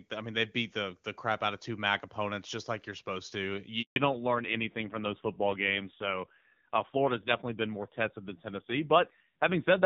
I mean, they beat the, the crap out of two MAC opponents just like you're supposed to. You, don't learn anything from those football games. So, uh, Florida's definitely been more tested than Tennessee. But having said